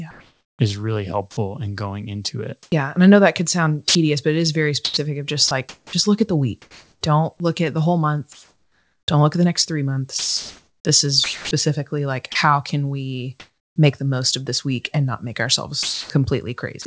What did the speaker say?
Yeah is really helpful in going into it. Yeah. And I know that could sound tedious, but it is very specific of just like, just look at the week. Don't look at the whole month. Don't look at the next three months. This is specifically like, how can we make the most of this week and not make ourselves completely crazy?